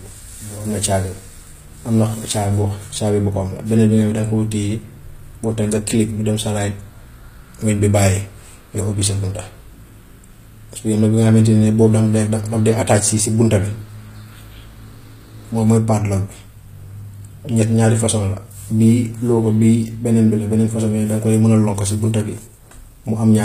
boobu am na caabeem, am na caabi caabi boppam. Ak beneen bi nga xamante ne danga koy téye boobu tam nga click mu dem sa right ngay di bàyyi nga ubbi sa bunta. mooy bi nga xamante ne nii boobu danga dee daf daf dee attack si si bunta bi boobu mooy bad lock bi ñe- ñaari façon la. Bii looxu bii beneen bi la beneen façon yooyu danga koy mun a lonk si bunta bi mu am ñaari